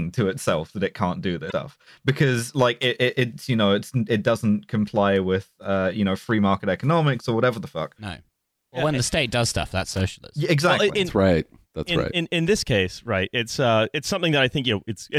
to itself that it can't do this stuff because like it, it it's you know it's it doesn't comply with uh you know free market economics or whatever the fuck. No. Well, yeah, when the state does stuff, that's socialism. Yeah, exactly. Well, in, that's right. That's in, right. In, in this case, right, it's uh, it's something that I think you know, it's it's